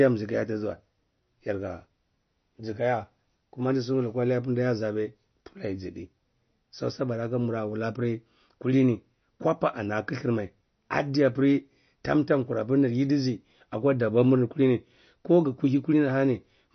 achamizi kaja yatizi wa yarka zinali gaya, kuma ndisuwa lukwa lap ka yazabeh bwai zidi so soboda haka nura wula apir enini, kwapa ana a khitir mai, adiapiri tam-tam kwur nir yidizi ahwa dbwa mur kulini koh gi kulu kulini ahani